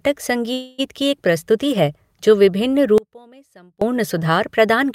संगीत की एक प्रस्तुति है जो विभिन्न रूपों संपूर्ण सुधार प्रदान